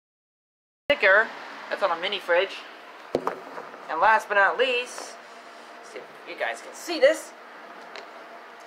sticker. That's on a mini fridge. And last but not least, see if you guys can see this.